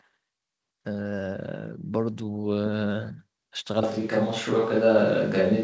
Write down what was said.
أه برضو أه اشتغلت بيه كام مشروع كده جانبي